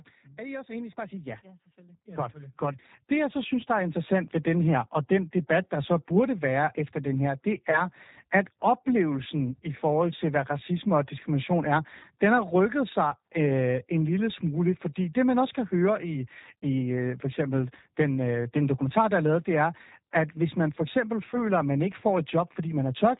Mm. Er I også enige? Skal bare sige ja. Ja, selvfølgelig. Ja, godt, selvfølgelig. godt. Det, jeg så synes, der er interessant ved den her, og den debat, der så burde være efter den her, det er, at oplevelsen i forhold til, hvad racisme og diskrimination er, den har rykket sig øh, en lille smule, fordi det, man også kan høre i, i øh, for eksempel den, øh, den dokumentar, der er lavet, det er, at hvis man for eksempel føler, at man ikke får et job, fordi man er tørklæde